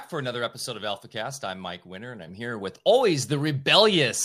for another episode of AlphaCast. I'm Mike Winter, and I'm here with always the rebellious